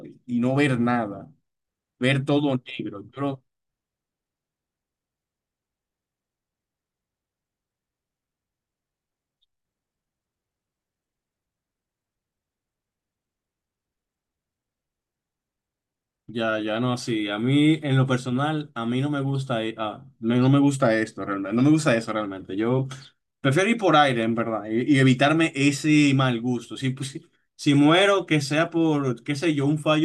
y no ver nada, ver todo negro. Yo, no Ya, ya no, sí. A mí, en lo personal, a mí no me gusta, i- ah, no, no me gusta esto realmente. No me gusta eso realmente. Yo prefiero ir por aire, en verdad, y, y evitarme ese mal gusto. Si, pues, si, si muero, que sea por, qué sé yo, un fallo